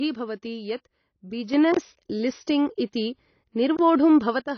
दृढीभवति यत् business listing इति निर्वोढुं भवतः